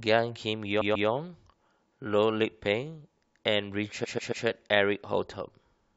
Gan Kim Yong Loh Lik Peng and Richard Eric Holttum